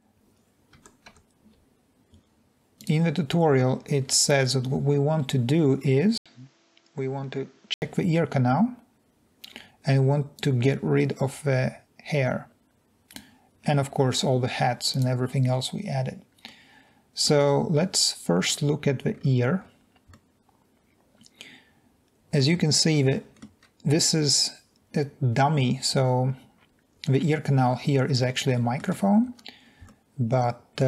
In the tutorial it says that what we want to do is we want to check the ear canal and want to get rid of the hair and of course all the hats and everything else we added. So let's first look at the ear. As you can see that this is a dummy so the ear canal here is actually a microphone, but